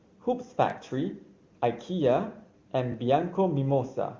Hoops Factory Ikea and Bianco Mimosa